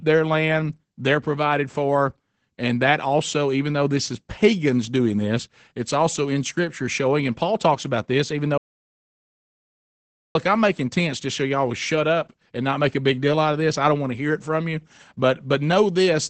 their land, they're provided for. And that also, even though this is pagans doing this, it's also in scripture showing. And Paul talks about this, even though Look, I'm making tents just so y'all will shut up and not make a big deal out of this. I don't want to hear it from you. But but know this